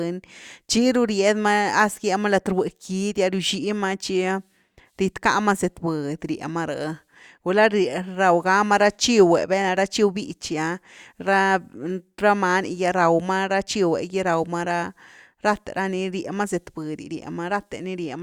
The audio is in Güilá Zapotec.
buny, tchiru ried ma, haz gye mal at rbh-ky gidy gy’a riuxima tchi riedcka ma zëtbudy rie ma rh, gula raw gama ra chiwe, valna chiw bíchy ‘a ra-ra many gy raw ma ra chiwe gy raw ma ra, rathe ra ni rie ma zëtbudy rie ma rathe ni rie ma